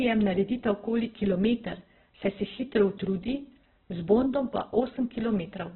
naredita okoli kilometer, saj se hitro utrudi, z Bondom pa osem kilometrov.